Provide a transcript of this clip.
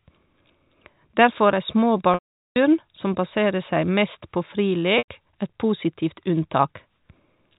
Derfor er småbarnsturn - som baserer seg mest på fri lek - et positivt unntak.